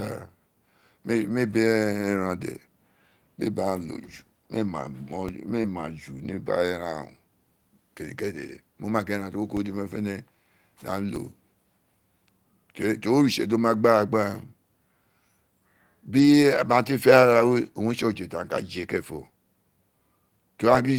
aghara me bi eran de me bi aghaan lo jui me ee ma ju ni ubo, ara eran keni kede mo ma gin eran dede ti o wi oko dede fenefene di aghaan lo to ri oritse di o mi agbara gbi aghaan bi ee ti ee fe aghara we owun re tsi o̦je ti a ka je we kerenfo̦ to ri aghaan gi